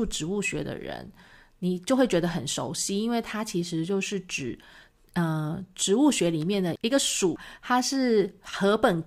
植物学的人，你就会觉得很熟悉，因为它其实就是指，呃，植物学里面的一个属，它是禾本